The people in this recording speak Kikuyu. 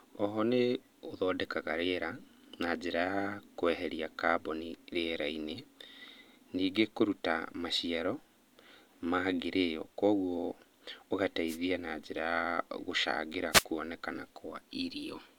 O ho nĩ ũthondekaga rĩera na njĩra ya kweheria kaboni rĩerainĩ. Níingĩ kũruta maciaro mangĩrĩyo kũoguo ũgateithia na njĩra ya gucangĩra kuonekana kwa irio.